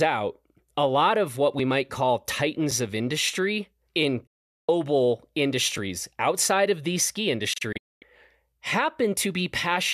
out a lot of what we might call titans of industry in global industries outside of the ski industry happen to be passionate